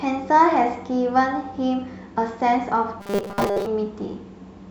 cancer has given him a sense of equanimity